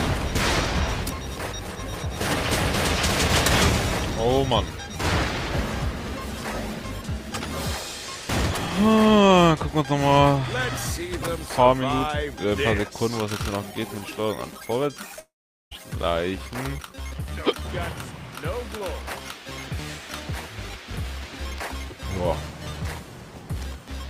Mann. Ah, gucken wir uns nochmal ein paar Minuten, äh, ein paar Sekunden, was jetzt hier noch geht mit Steuerung an. Vorwärts schleichen. Boah.